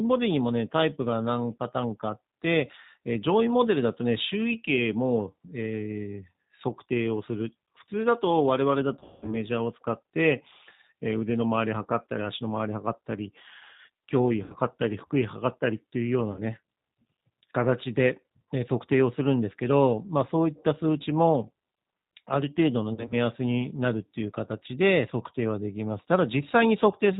ンボディにもね、タイプが何パターンかあって、えー、上位モデルだとね、周囲形も、え測定をする。普通だと、我々だとね、メジャーを使って、え腕の周り測ったり、足の周り測ったり、脅威測ったり、福井測ったりっていうようね、形で、ね、測定をするんですけど、まあそういった数値も、ある程度のね、目安になるっていう形で測定はできます。ただ実際に測定す